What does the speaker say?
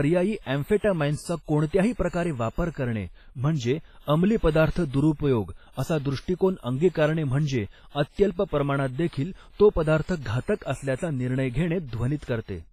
पर्यायी ॲम्फेटामाइन्सचा कोणत्याही प्रकारे वापर करणे म्हणजे अमली पदार्थ दुरुपयोग असा दृष्टिकोन अंगिकारणे म्हणजे, अत्यल्प प्रमाणात देखील तो पदार्थ घातक असल्याचा निर्णय घेणे ध्वनित करते.